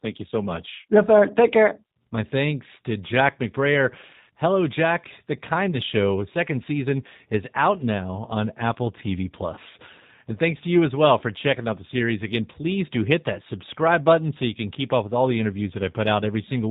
thank you so much yes sir take care my thanks to jack mcbrayer hello jack the kindness show second season is out now on apple tv plus and thanks to you as well for checking out the series. Again, please do hit that subscribe button so you can keep up with all the interviews that I put out every single